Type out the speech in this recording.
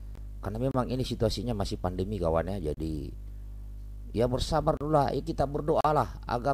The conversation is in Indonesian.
karena memang ini situasinya masih pandemi kawannya jadi ya bersabar dulu lah ya, kita berdoalah agar